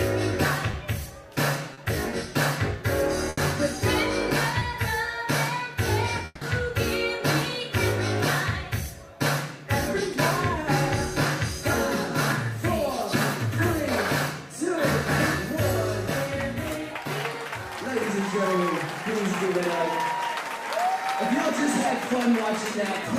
Please